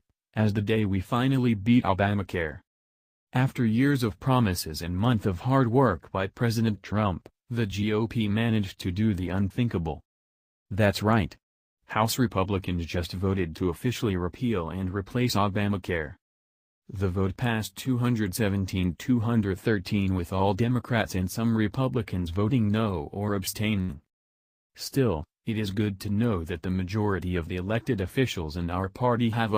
as the day we finally beat Obamacare. After years of promises and month of hard work by President Trump, the GOP managed to do the unthinkable. That's right. House Republicans just voted to officially repeal and replace Obamacare. The vote passed 217-213 with all Democrats and some Republicans voting no or abstaining. Still, it is good to know that the majority of the elected officials in our party have